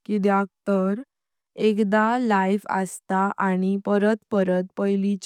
किद्याक तर एकट लाइफ अस्त आणि परत परत पईलिचा